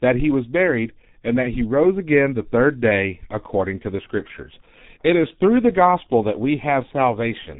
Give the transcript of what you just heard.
that he was buried, and that he rose again the third day, according to the Scriptures. It is through the Gospel that we have salvation,